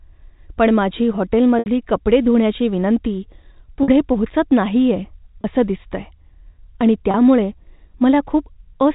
पण माझी हॉटेलमधली कपडे धुण्याची विनंती पुढे पोहोचत नाहीये असं दिसतंय आणि त्यामुळे मला खूप